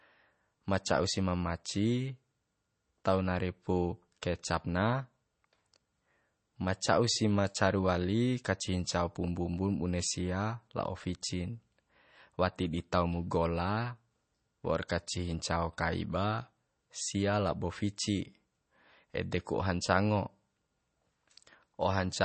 ma ca'u si ma maci tau nari pu kecap na ma cau si ma caru wali kancihi ncao pu mbumbun bune sia la'o ficin wati di taumu gola waur kancihi ncao kaiba sia labo fici ede ku oha ncango oha